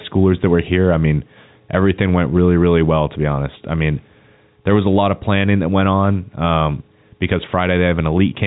schoolers that were here, I mean, everything went really, really well, to be honest. I mean, there was a lot of planning that went on um, because Friday they have an elite